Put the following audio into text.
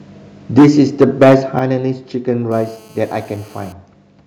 this is the best hainanese chicken rice that I can find